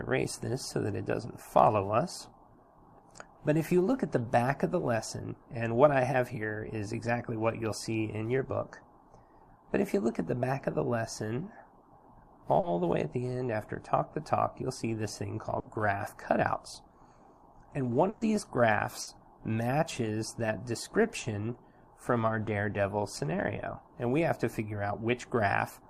erase this so that it doesn't follow us. But if you look at the back of the lesson, and what I have here is exactly what you'll see in your book. But if you look at the back of the lesson, all the way at the end after talk the talk, you'll see this thing called graph cutouts. And one of these graphs matches that description from our daredevil scenario. And we have to figure out which graph